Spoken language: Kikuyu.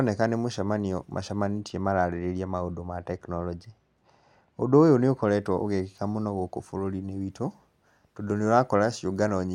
nĩũroneka nĩ mucemanio macemanĩtie mararĩrĩria maũndũ ma tekinoronjĩ. Ũndũ ũyũ nĩũkoretwo ũgĩkĩka mũno gũkũ bũrũriinĩ wĩtũ. Tondũ nĩũrakora ciũngano